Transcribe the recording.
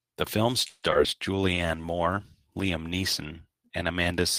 The film stars Julianne Moore, Liam Neeson, and Amanda